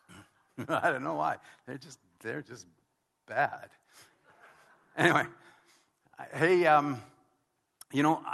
I don't know why. They're just, they're just bad. anyway, hey, um, you know,